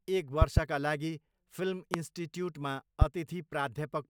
एक वर्षका लागि फिल्म इन्स्टिट्युटमा अतिथि प्राध्यापक